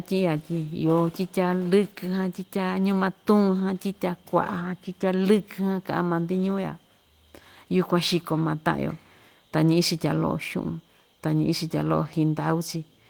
yatyin iya tyi, iyo tyitya lɨkɨnha tyitya ñuuma tuunhan tyitya kuaꞌahan, tyitya lɨkɨnha kaꞌan maa‑ndi ñuu ya, yukuan xiko maan taꞌan‑yo ta ñiꞌi‑chi tya loꞌo xuꞌun, ta ñiꞌi‑chi tya loꞌo nhitau‑chi